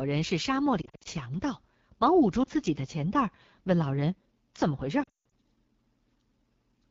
人是沙漠里的强盗，忙捂住自己的钱袋，问老人怎么回事。